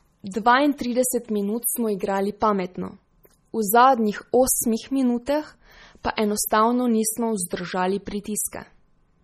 Dvaintrideset minut smo igrali pametno, v zadnjih osmih minutah pa enostavno nismo vzdržali pritiska.